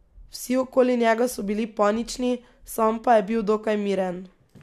Vsi okoli njega so bili panični, sam pa je bil dokaj miren.